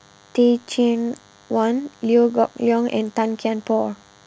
Teh Cheang Wan Liew Geok Leong and Tan Kian Por